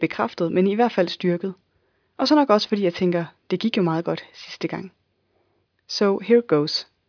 bekræftet, men i hvert fald styrket. Og så nok også, fordi jeg tænker, det gik jo meget godt sidste gang. So here goes.